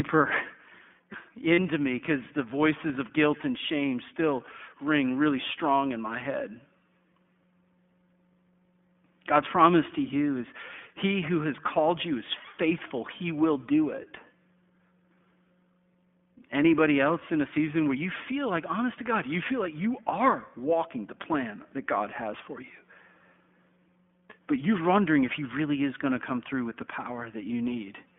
deeper into me because the voices of guilt and shame still ring really strong in my head. God's promise to you is He who has called you is faithful, He will do it. Anybody else in a season where you feel like, honest to God, you feel like you are walking the plan that God has for you? But you're wondering if He really is going to come through with the power that you need